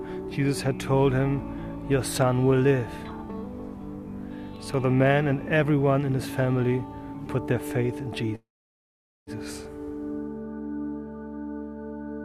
Jesus had told him, Your son will live. So the man and everyone in his family put their faith in Jesus.